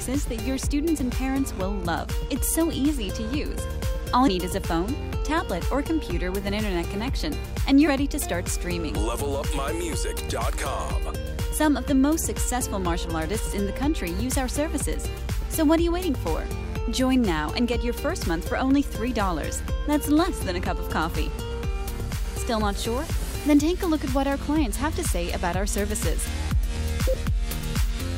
mixes that your students and parents will love. It's so easy to use. All need is a phone, tablet, or computer with an internet connection, and you're ready to start streaming. LevelUpMyMusic.com. Some of the most successful martial artists in the country use our services. So what are you waiting for? Join now and get your first month for only $3. That's less than a cup of coffee. Still not sure? Then take a look at what our clients have to say about our services.